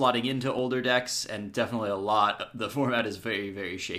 slotting into older decks, and definitely a lot. The format is very, very shaken